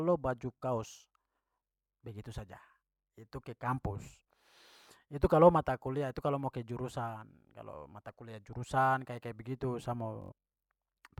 baju kaos, begitu saja. Itu ke kampus. Itu kalau mata kuliah, itu kalau mau ke jurusan kalau mata kuliah jurusan kayak-kayak begitu sa mau